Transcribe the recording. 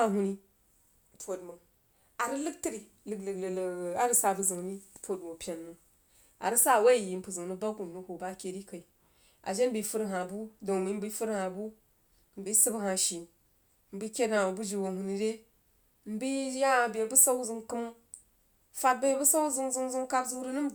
hah huní pod mang a rig ləg tri ləg ləg ləg a rig sah buh zəun ri pod wuh a pen mang a rig sah a rig woi a yi npər rig bag wuh mrig ho bah ke ri kai a jen bəi fud hah buh nbəi sib hah shii nbəí kəid hah ho bujiu ho hwan re mbəi yah hah be busau zəun kəm nfad beh busau zəim zəim zəim kabzəu rig nəm